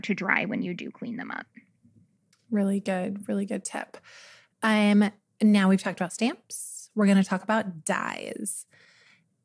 to dry when you you do clean them up. Really good, really good tip. Um, now we've talked about stamps. We're going to talk about dies.